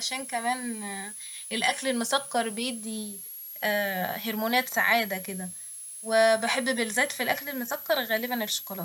علشان كمان الأكل المسكر بيدي هرمونات سعادة كده ، و بحب بالزات في الأكل المسكر غالبا الشكولاته